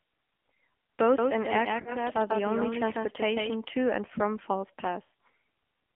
Boats and aircraft are the only transportation to and from False Pass.